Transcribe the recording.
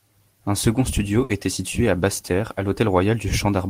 Un second studio était situé à Basse-Terre à l'Hôtel Royal du Champ d'Arbaud.